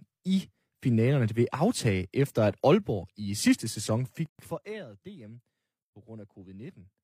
i finalerne vil aftage, efter at Aalborg i sidste sæson fik foræret DM på grund af covid-19,